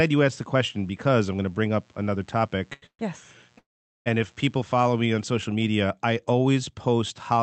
you asked the question because I'm going to bring up another topic. Yes. And if people follow me on social media, I always post